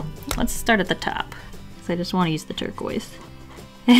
Let's start at the top because I just want to use the turquoise.